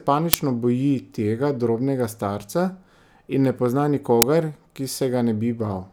panično boji tega drobnega starca in ne pozna nikogar, ki se ga ne bi bal.